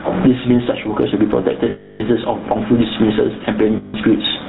this means such workers will be protected cases of wrongful dismissals and payment disputes